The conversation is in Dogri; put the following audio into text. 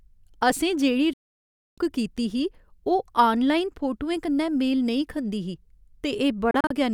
असें जेह्ड़ी बुक कीती ही ओह् आनलाइन फोटुएं कन्नै मेल नेईं खंदी ही, ते एह् बड़ा गै